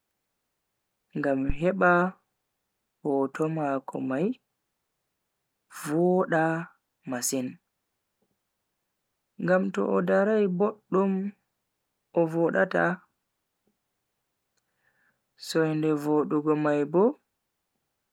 ngam heba hoto mako mai voda masin ngam to o darai boddum o vodata. soinde vodugo mai bo